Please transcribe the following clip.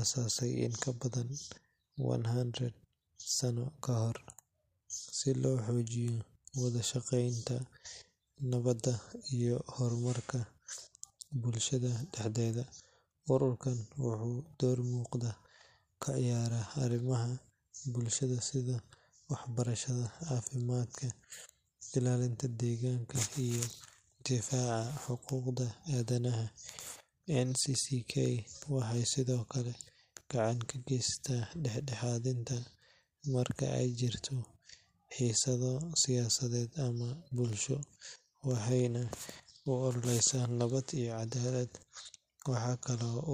aasaasay in ka badan one hundred sano ka hor, si loo xoojiyo wada shaqeynta, nabadda, iyo horumarka bulshada dhexdeeda. Ururkan wuxuu door muuqda ka ciyaaraa arrimaha bulshada sida waxbarashada, caafimaadka, ilaalinta deegaanka, iyo difaaca xuquuqda aadanaha. NCCK waxay sidoo kale gacan ka geysataa dhexdhexaadinta marka ay jiraan xiisado siyaasadeed ama bulsho, waxayna u ololeysaa nabad iyo cadaalad. Waxaa kaloo